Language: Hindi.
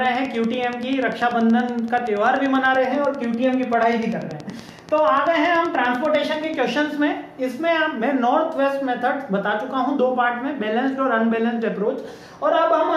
रहे हैं क्यूटीएम की रक्षाबंधन का त्यौहार भी मना रहे हैं और क्यूटीएम की पढ़ाई भी कर रहे हैं तो आ गए हैं हम ट्रांसपोर्टेशन के क्वेश्चंस में इसमें आप मैं नॉर्थ वेस्ट मेथड बता चुका हूं दो पार्ट में बैलेंस्ड और अनबैलेंस्ड अप्रोच और अब हम